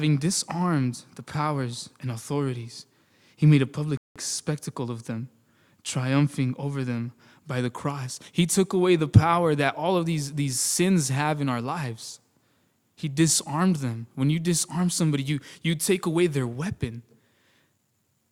disarmed the powers and authorities, he made a public spectacle of them, triumphing over them by the cross. He took away the power that all of these, these sins have in our lives. He disarmed them. When you disarm somebody, you, you take away their weapon.